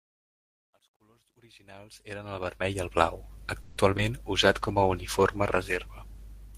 Els colors originals eren el vermell i el blau, actualment usat com a uniforme reserva.